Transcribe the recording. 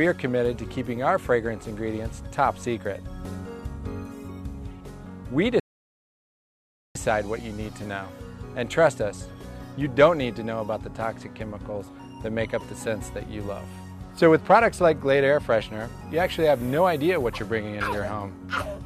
committed to keeping our fragrance ingredients top secret. We decide what you need to know. And trust us, you don't need to know about the toxic chemicals that make up the scents that you love. So with products like Glade Air Freshener, you actually have no idea what you're bringing into your home,